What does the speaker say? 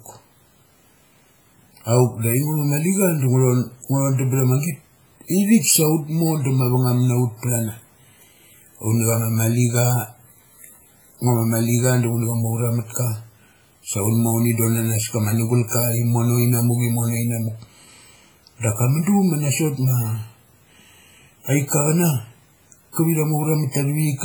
Auk da ai ngo ma malicha da ngu thon, ngu thodum btha ma git. Ithik sa ut mor ma vang ngum naut pthana. Uni ama malicha. Ngo ma mali cha da ngu na cha ngu na cha ma ura mut ka sa unmo uni don a nas kama nugulka imono, in namuk, imono in amuk. Daka mudu ma na sotma aik ka cha na kavi tha mor cha rem mata thavi